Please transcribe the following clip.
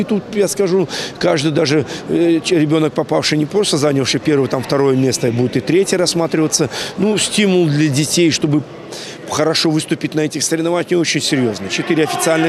тут, я скажу, каждый даже э, ребенок, попавший не просто занявший первое, там второе место, будет и третье рассматриваться. Ну, стимул для детей, чтобы хорошо выступить на этих соревнованиях, очень серьезный. Четыре официальных